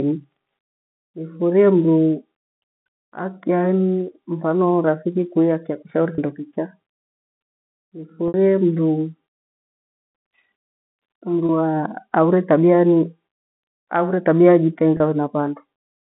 nifurie. Mru akya yani mfano rafiki akyakushauri kindo kicha nifurie, mru tabia yajitengawe. Na vandu